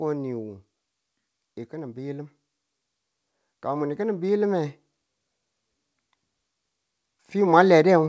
ko niwu yi ki̱nin bilim. ka mwan ng kinin bilim nge fi wa ledeng